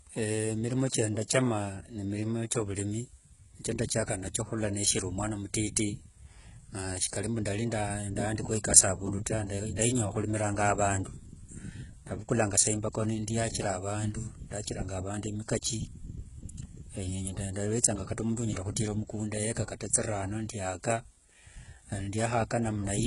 mirimo kiandachama nemirimo cho vurimi, nichandachaka nachio nesiri omwana omutiti, shikari mbu ndari ndandiikwa ikasi avundu ta, ndayiinyanga hurimiranga avandu, ndavukulanga sa imbako ndaachira avandu, ndaachiranga avandu emikachi, ndavetsanga kata omundu ounyala hutira omukunda heka ata tsirano neyaaka, ndahaaka namna iyo